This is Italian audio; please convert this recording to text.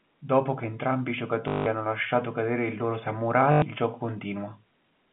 Dopo che entrambi i giocatori hanno lasciato cadere il loro samurai il gioco continua.